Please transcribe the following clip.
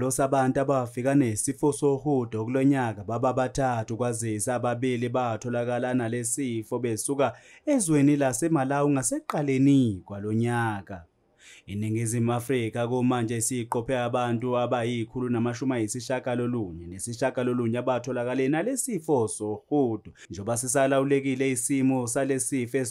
sabantu abafika nesifo sohudo kulonyaka baba bathathu kwazisa ababili batholakala nalesifo besuka ezweni laseMalawi ngaseqaleni kwalonyaka. Iningizimu Afrika kumanje siqophe abantu abayikhulu namashumi ayisishagalolunye nesishagalolunye abatholakale nalesifo sohudo njengoba sisalawulekile isimo salesifo